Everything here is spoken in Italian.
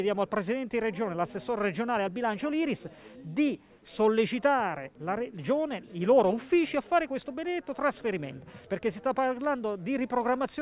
Chiediamo al Presidente di Regione, all'assessore regionale al bilancio Liris di sollecitare la Regione, i loro uffici a fare questo benedetto trasferimento, perché si sta parlando di riprogrammazione